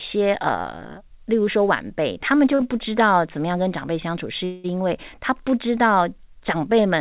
些呃。例如说，晚辈他们就不知道怎么样跟长辈相处，是因为他不知道长辈们